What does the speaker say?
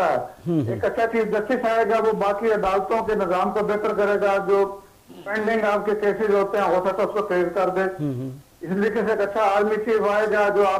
है एक अच्छा चीफ जस्टिस आएगा वो बाकी अदालतों के निजाम को बेहतर करेगा जो पेंडिंग आपके केसेज होते हैं हो सकता है उसको तेज कर दे इस तरीके से एक अच्छा आर्मी चीफ आएगा जो